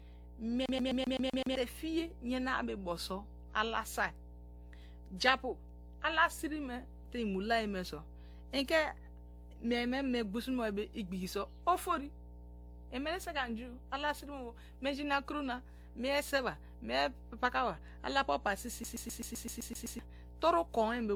miete̱ faye yana be bo so̱ ala soai ja ala siri me te imu la yemeso inke mieye me mie ghasunu ma wai igbig so ofori, inveni satre ans ju ala siti malo menji na keurona mie seba nice paka alapu opu sisi toru koai be